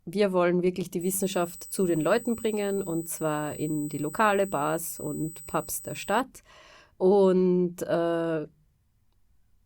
wir wollen wirklich die Wissenschaft zu den Leuten bringen und zwar in die lokale Bars und Pubs der Stadt. Und äh,